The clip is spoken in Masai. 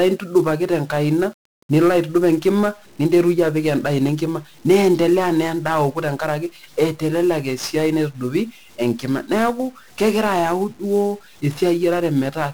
intudup tenkaina nilo aitudup enkima ninteru iyie apik endaa ino enkima niendeleya nena endaa aoku tenkaraki eteleleka esiai naitudupi enkima neeku kegira ayau duo esiai eyiarare metaa